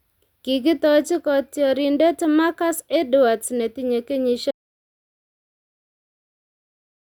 kikitoji kotiorindet Marcus Edwards netinyei kenyisiek